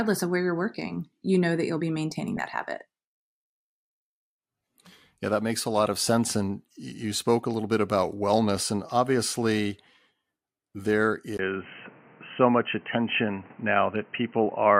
of where you're working, you know that you'll be maintaining that habit. Yeah, that makes a lot of sense. And you spoke a little bit about wellness, and obviously, there is so much attention now that people are